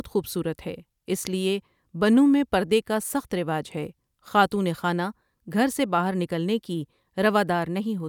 خوبصورت ہے اس لیے بنوں میں پردے کا سخت رواج ہے خاتون خانہ گھر سے باہر نکلنے کی روادر نہیں